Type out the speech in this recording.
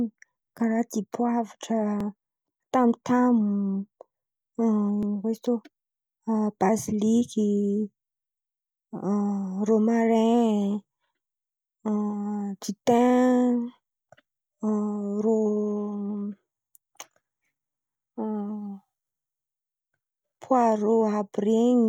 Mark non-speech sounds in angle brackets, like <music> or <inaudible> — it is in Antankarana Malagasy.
karà dipoavatra, tamotamo, basiliky, <hesitation> rômarin, <hesitation> rô <hesitation> poarô àby ren̈y.